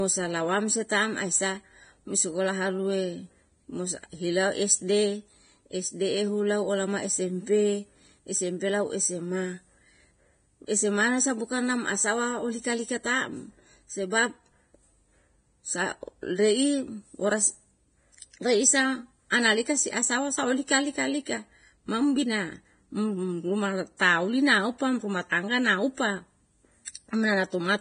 lawam setam ahsa misikola harue mosa hilal esde, esde ehula ola ma esempe, esempe lau esema. Esema sa bukan namasawa ulika likataem sebab sa re i woras le isa analika si asaw saw lika lika lika mambina mumataulina upa rumam tangga naupa natumata